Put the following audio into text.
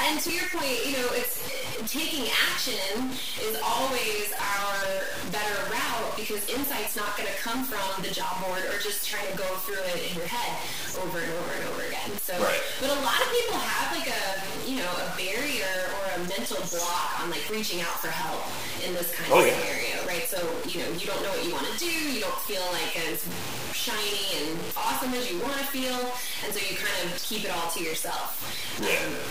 yeah, and to your point, you know, it's taking action is always our better route because insight's not going to come from the job board or just trying to go through it in your head over and over and over again. So, right. but a lot of people have like a you know a barrier or a mental block on like reaching out for help in this kind oh, of oh, yeah. scenario, right? So you know you don't know what you want to do, you don't feel like as shiny and awesome as you want to feel, and so you kind of keep it all to yourself. Yeah. Um,